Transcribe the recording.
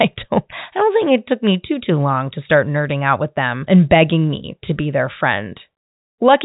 I don't I don't think it took me too too long to start nerding out with them and begging me to be their friend. Lucky